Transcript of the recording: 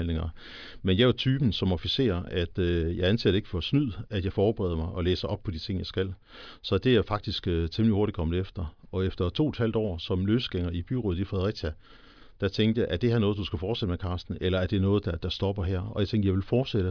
Men jeg er jo typen som officer, at øh, jeg anser det ikke for snyd, at jeg forbereder mig og læser op på de ting, jeg skal. Så det er jeg faktisk øh, temmelig hurtigt kommet efter og efter to og et halvt år som løsgænger i byrådet i Fredericia, der tænkte jeg, er det her noget, du skal fortsætte med, Karsten, eller er det noget, der, der stopper her? Og jeg tænkte, jeg vil fortsætte,